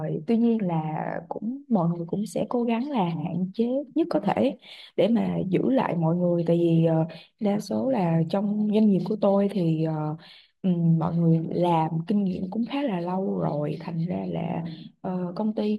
rồi tuy nhiên là cũng mọi người cũng sẽ cố gắng là hạn chế nhất có thể để mà giữ lại mọi người tại vì ờ, đa số là trong doanh nghiệp của tôi thì ờ, ừm, mọi người làm kinh nghiệm cũng khá là lâu rồi thành ra là ờ, công ty